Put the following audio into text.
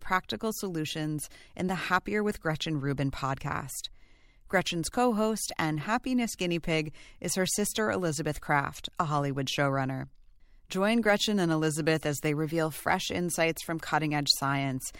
practical solutions in the Happier with Gretchen Rubin podcast. Gretchen's co-host and happiness guinea pig is her sister Elizabeth Kraft, a Hollywood showrunner. Join Gretchen and Elizabeth as they reveal fresh insights from cutting edge science,